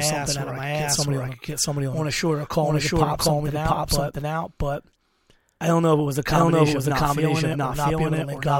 something out of my ass or I could get somebody on a on a shorter call and we could pop something out, but I don't know if it was a combination of not feeling it or not